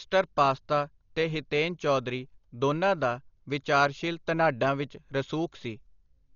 Mister Pasta ਤੇ ਹਿਤੇਨ ਚੌਧਰੀ ਦੋਨਾਂ ਦਾ ਵਿਚਾਰਸ਼ੀਲ ਧਨਾਢਾਂ ਵਿਚ ਰਸੂਖ ਸੀ.